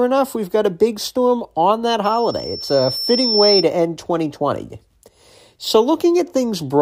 enough, we've got a big storm on that holiday. It's a fitting way to end 2020. So looking at things